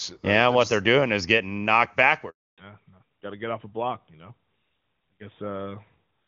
uh, yeah. That's, what they're doing is getting knocked backwards. Yeah, got to get off a block, you know. I guess. Uh,